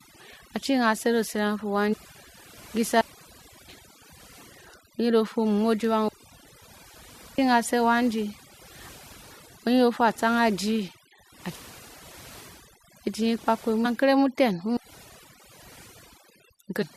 ba chi ga esedang o-sedeng a-fuu wan kise. a O-nyiding o-fuu, omu mu o-juab ang a-ching a sed, wan jii o-myiding o-fu atcang. ejii myi kpa kpa e-mu-e-fii